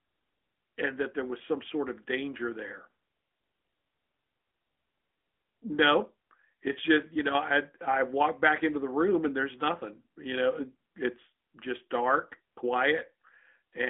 and that there was some sort of danger there. No, it's just, you know, I I walk back into the room and there's nothing. You know, it's just dark, quiet,